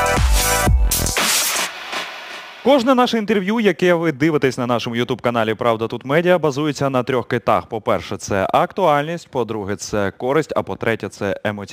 Кожне наше інтерв'ю, яке ви дивитесь на нашому ютуб-каналі Правда тут медіа, базується на трьох китах: по-перше, це актуальність, по-друге, це користь, а по-третє, це емоційність.